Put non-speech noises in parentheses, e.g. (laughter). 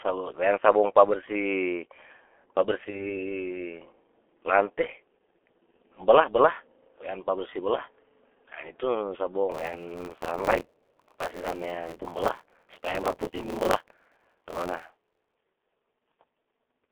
wean sabong pabersih pabersih lante (noise) belah belah wean pabersih bela anitu sabong wean sunligt pasiramnamnea itum bela supaya matupi mim bela toana.